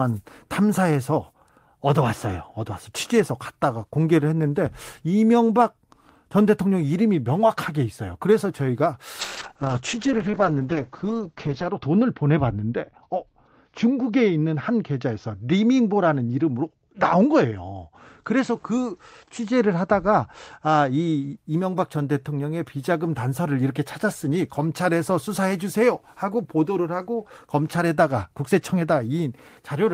탐사해서 얻어왔어요. 얻어왔어. 취재해서 갔다가 공개를 했는데 이명박 전 대통령 이름이 명확하게 있어요. 그래서 저희가 아, 취재를 해봤는데 그 계좌로 돈을 보내봤는데 어 중국에 있는 한 계좌에서 리밍보라는 이름으로 나온 거예요. 그래서 그 취재를 하다가 아, 이 이명박 전 대통령의 비자금 단서를 이렇게 찾았으니 검찰에서 수사해 주세요 하고 보도를 하고 검찰에다가 국세청에다 이 자료를